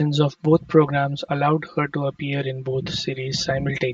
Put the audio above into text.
of both programs allowed her to appear in both series simultaneously.